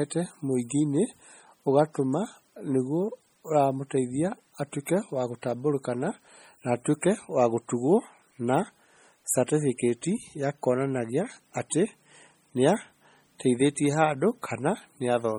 mũingĩ-inĩ, ũgatũma nĩguo ũramũteithia atuĩke wa gũtambũrĩkana na atuĩke wa gũtugwo na certificate ya kuonanagia atĩ nĩateithĩtie handũ kana nĩ